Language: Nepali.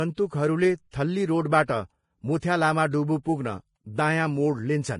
आगन्तुकहरूले थल्ली रोडबाट मुथ्यालामाडुवू पुग्न दायाँ मोड लिन्छन्।